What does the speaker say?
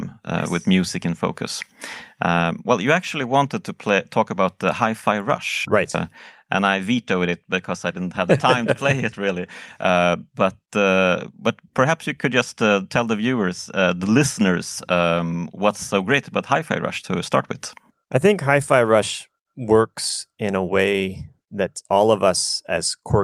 uh, yes. with music in focus. Um, well, you actually wanted to play, talk about the Hi-Fi Rush, right? Uh, and I vetoed it because I didn't have the time to play it really. Uh, but uh, but perhaps you could just uh, tell the viewers, the listeners, um, what's so great about Hi-Fi Rush to start with. I think Hi-Fi Rush works in a way that all of us as quirky